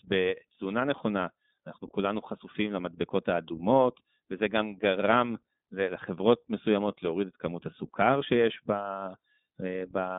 בתזונה נכונה אנחנו כולנו חשופים למדבקות האדומות, וזה גם גרם לחברות מסוימות להוריד את כמות הסוכר שיש ב, אה, ב,